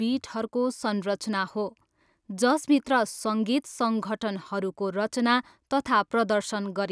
बिटहरूको संरचना हो, जसभित्र सङ्गीत सङ्घटनहरूको रचना तथा प्रदर्शन